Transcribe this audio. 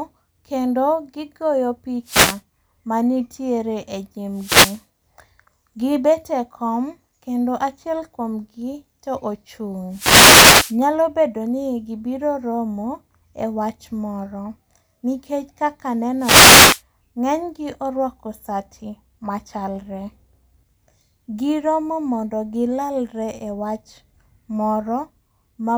kendo gigoyo picha manitiere e nyim gi. Gibet e kom kendo achiel kuom gi to ochung'. Nyalo bedo ni gibiro romo e wach moro nikech kaka nenore, ng'eny gi orwako sati machalre. Giromo mondo gilalre e wach moro